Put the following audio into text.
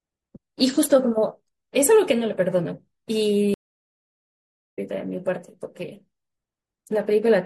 Y justo como, es algo que no le perdono. Y, hipócrita de mi parte, porque la película